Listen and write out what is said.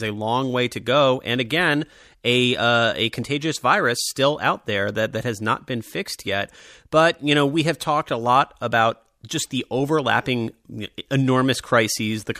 a long way to go, and again, a uh, a contagious virus still out there that that has not been fixed yet. But you know, we have talked a lot about just the overlapping enormous crises the